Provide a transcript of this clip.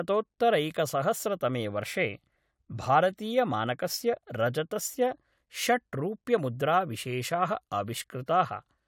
सप्तत्यधिकनवशतोत्तरैकसहस्रतमे वर्षे भारतीयमानकस्य रजतस्य षट् रुप्यमुद्राविशेषाः आविष्कृताः,